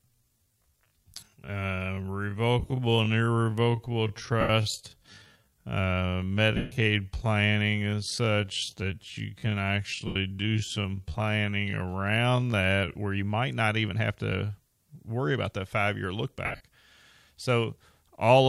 uh, revocable and irrevocable trust, uh, Medicaid planning and such that you can actually do some planning around that where you might not even have to worry about that five year look back. So all